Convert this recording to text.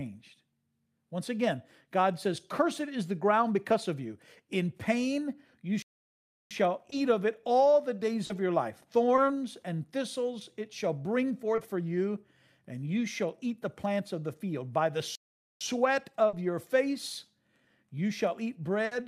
changed. Once again, God says, Cursed is the ground because of you. In pain you shall eat of it all the days of your life. Thorns and thistles it shall bring forth for you, and you shall eat the plants of the field. By the sweat of your face, you shall eat bread